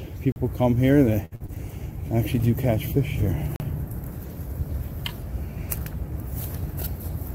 people come here and they actually do catch fish here.